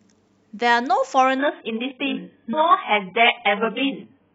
there are no foreigners in this team nor has there ever been